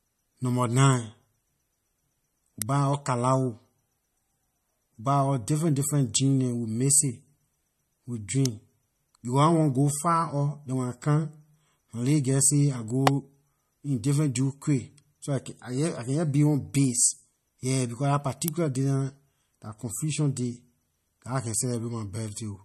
number nine we buy our calawo we buy our different different gin dem we mix it we drink becor ahn want go far off then when I come my lil girl say I go in different jue crip so I can jeh be on base, yeah, becor dah particular day nah nah dah confusion day dah how I can celebrate my birthday oh